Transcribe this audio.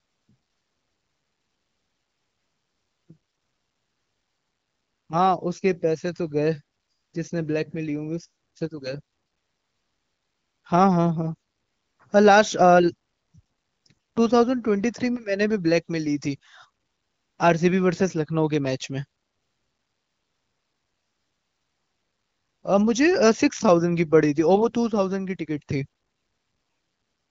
हाँ उसके पैसे तो गए जिसने ब्लैक में ली होंगी उससे तो गए हाँ हाँ हाँ और लास्ट 2023 में मैंने भी ब्लैक में ली थी आरसीबी वर्सेस लखनऊ के मैच में अ, मुझे सिक्स थाउजेंड की पड़ी थी और वो टू थाउजेंड की टिकट थी